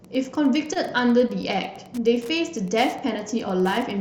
if convicted under the Act they face the death penalty or life